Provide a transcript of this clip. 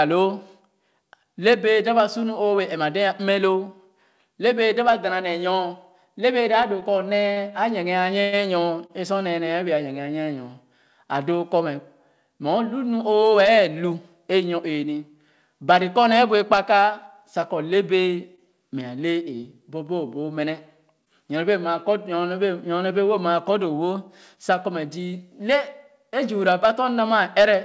loo le bɛ̃ɛ̃ dap a sor nu a wɛɛ en-ma déé a mnɛ loo le bɛɛ dap a dana ne nyɔɔ le bɛɛ dap a doo kɔ ṅee a nyigia a nyie nyɔ é sor nee nee bɛah nyigia nyɔ a doo kɔ mɛ mɛ olu nu o wɛɛ lu é inyo- ee ni Baṅ kɔ nee bu ye kpa kaa sa kɔ le bɛ̃ɛ̃ mɛ ale ee boo bo boo mene nyɔ ne bee ma kɔ doo-no sa kɔ mɛ zii le a zwura ba tɔr m maa-ɛrɛ